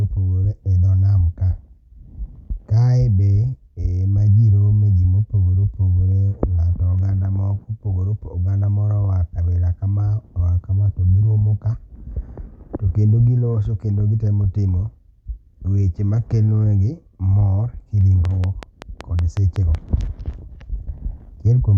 opogore e dho nam ka. Kae be e ma ji rome ji mopogore opogore. Oganda mopogore oganda moro oa kabila kama oa kama to giromo ka. Tokendo giloso kendo gitemo timo weche makelo negi mor e kiringruok kod seche go. Achiel kuom